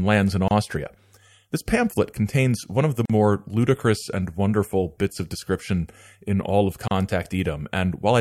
lands in Austria. This pamphlet contains one of the more ludicrous and wonderful bits of description in all of Contacteedom, and while I